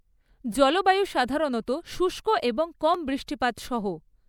জলবায়ু সাধারণত শুষ্ক এবং কম বৃষ্টিপাত সহ।